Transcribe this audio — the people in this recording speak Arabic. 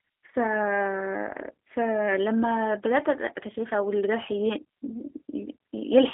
ف فلما بدات اتشافى والجرح ي... ي- يلحم